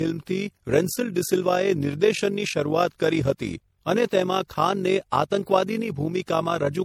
ફિલ્મથી રેન્સિલ ડિ સિલ્વાએ નિર્દેશનની શરૂઆત કરી હતી અને તેમાં ખાનને આતંકવાદીની ભૂમિકામાં રજૂ